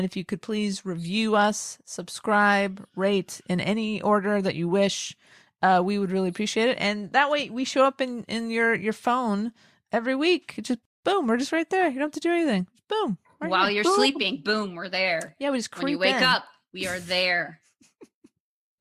if you could please review us, subscribe, rate in any order that you wish, uh, we would really appreciate it. And that way we show up in, in your, your phone every week. just boom, we're just right there. You don't have to do anything. boom. Right While here. you're boom. sleeping, boom, we're there. Yeah, we just When you wake in. up, we are there.